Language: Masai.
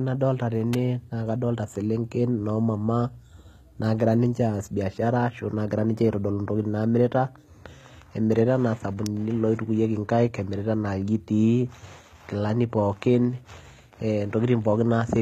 nadolita tene naa adolitaa eselenken noo mama naagira ninjee as biashaara naagira ninje aaitodoluu intokitin naamirita imiritaa enaa isabunini loitukuyiekii inkaik iljitii nkilanik pookin ntokitin pookin naasieki